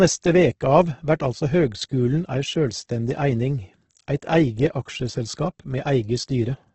neste veke av vert altså høgskulen ei sjølvstendig eining, eit eige aksjeselskap med eige styre.